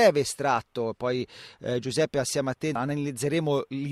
breve estratto, poi eh, Giuseppe assieme a te analizzeremo